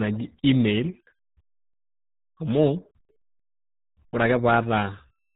naji email amu ore ake pee ata